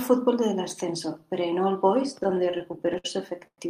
fútbol del ascenso pero en All Boys donde recuperó su efectividad